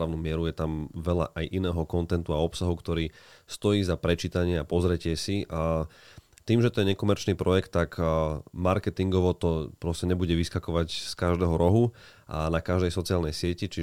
správnu mieru. Je tam veľa aj iného kontentu a obsahu, ktorý stojí za prečítanie a pozretie si. A tým, že to je nekomerčný projekt, tak marketingovo to proste nebude vyskakovať z každého rohu a na každej sociálnej sieti,